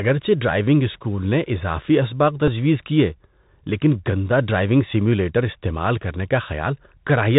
اگرچہ driving school نے اضافی اسباق تجویز کیے، لیکن گندا ڈرائیونگ سیمولیٹر استعمال کرنے کا خیال کراہیت